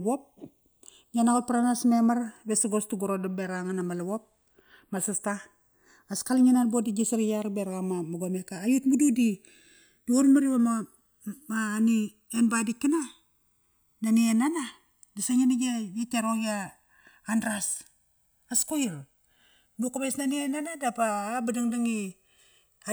lavup. Ngia naqot paranas memar vesagos ta gu rodam beraqangan ama lavop, ma sasta. As kale ngi nan boda gi sariyar beraq ama ma gomeka. Aiyut madu di, di qoir memar ivama, ma, ani en ba datk kana, nani en nana, disa ngi na gia, yetk gia roqi a, andras. As koir. Nakoves nania en nana dapa, a ba dangdang i